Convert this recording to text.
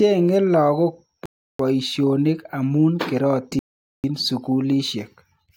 Cheng'e lagok poisyonik amu kerotin sukulisyek.